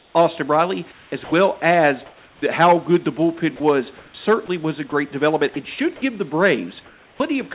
Austin Riley, as well as the, how good the bullpen was, certainly was a great development. It should give the Braves plenty of